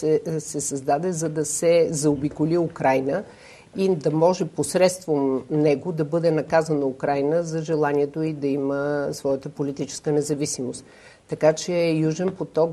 се, се създаде за да се заобиколи Украина и да може посредством него да бъде наказана Украина за желанието и да има своята политическа независимост. Така че Южен поток